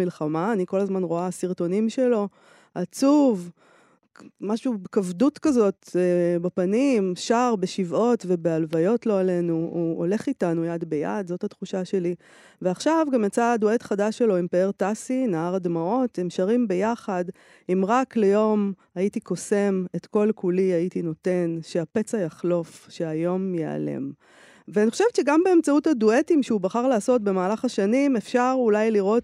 המלחמה, אני כל הזמן רואה סרטונים שלו, עצוב. משהו בכבדות כזאת אה, בפנים, שר בשבעות ובהלוויות לא עלינו, הוא הולך איתנו יד ביד, זאת התחושה שלי. ועכשיו גם יצא דואט חדש שלו עם פאר טסי, נהר הדמעות, הם שרים ביחד, אם רק ליום הייתי קוסם, את כל כולי הייתי נותן, שהפצע יחלוף, שהיום ייעלם. ואני חושבת שגם באמצעות הדואטים שהוא בחר לעשות במהלך השנים, אפשר אולי לראות